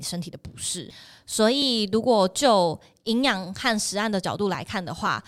身体的不适。所以，如果就营养和食案的角度来看的话，